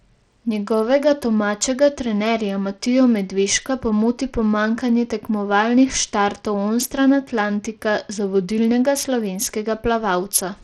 Njegovega domačega trenerja Matijo Medveška pa moti pomanjkanje tekmovalnih štartov onstran Atlantika za vodilnega slovenskega plavalca.